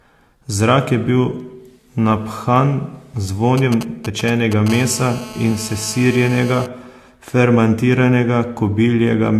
Zrak je bil naphan z vonjem pečenega mesa in sesirjenega, fermentiranega kobiljega